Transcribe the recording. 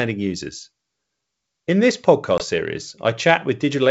Users. In this podcast series, I chat with digital